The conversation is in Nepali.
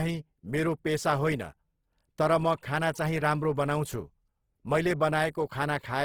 चाहिँ मेरो पेसा होइन तर म खाना चाहिँ राम्रो बनाउँछु। मैले बनाएको खाना